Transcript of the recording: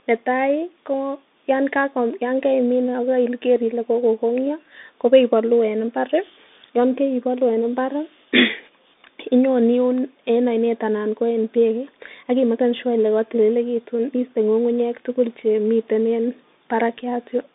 netai ko yan keimin agokaiger ile kogokonyo, ko ibei bolu en mbar, inyon iun en oinet anan ko en beek, ak imeken sure ile kotililekitun, iste ng'ung'unyek tugul chemiten barakyat